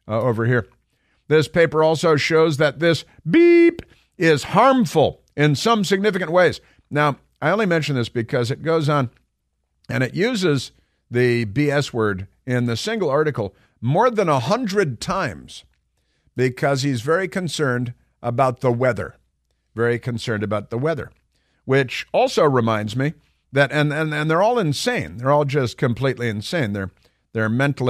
uh, over here. This paper also shows that this beep is harmful in some significant ways. Now, I only mention this because it goes on and it uses the BS word in the single article more than 100 times because he's very concerned about the weather. Very concerned about the weather, which also reminds me that, and, and, and they're all insane. They're all just completely insane. They're, they're mentally